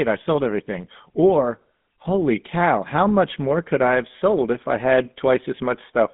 I sold everything. Or, holy cow, how much more could I have sold if I had twice as much stuff